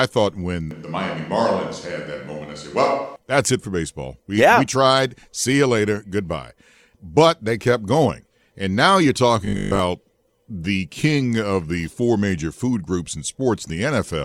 thought when the Miami Marlins had that moment, I said, "Well, that's it for baseball. We yeah. we tried. See you later. Goodbye." But they kept going, and now you're talking about the king of the four major food groups in sports, the NFL,